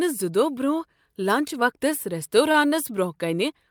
نہٕ زٕ دۄہہ برونٛہہ لنٛچ وقتس ریستورانس برٛونٛہہ کنہ